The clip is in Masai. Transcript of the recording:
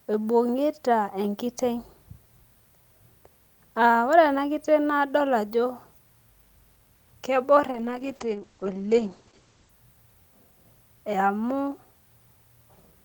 oibung'ita enkiteng uh ore ena kiteng naadol ajo keborr ena kiteng oleng eamu